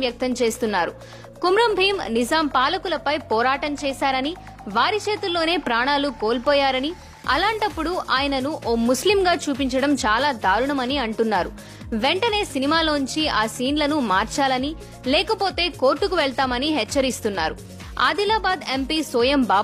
వ్యక్తం చేస్తున్నారు కుమ్రం భీం నిజాం పాలకులపై పోరాటం చేశారని వారి చేతుల్లోనే ప్రాణాలు కోల్పోయారని అలాంటప్పుడు ఆయనను ఓ ముస్లింగా చూపించడం చాలా దారుణమని అంటున్నారు వెంటనే సినిమాలోంచి ఆ సీన్లను మార్చాలని లేకపోతే కోర్టుకు వెళ్తామని హెచ్చరిస్తున్నారు ఆదిలాబాద్ ఎంపీ సోయం